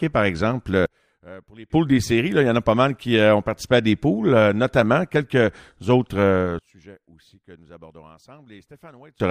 par exemple, pour les poules des séries. Là, il y en a pas mal qui ont participé à des poules, notamment quelques autres sujets aussi que nous aborderons ensemble. Et Stéphane White sera